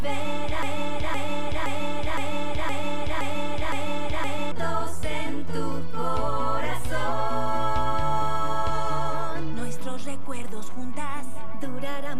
verás. dos juntas durarán